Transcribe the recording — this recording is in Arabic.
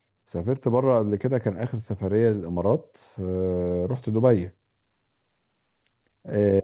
سافرت بره قبل كده كان اخر سفرية للامارات آه، رحت دبي آه،